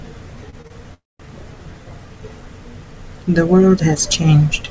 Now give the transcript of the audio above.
The world has changed.